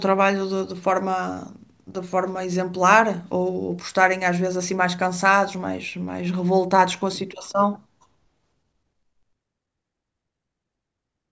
trabalho de, de forma, de forma exemplar? Ou por estarem às vezes assim mais cansados, mais, mais revoltados com a situação?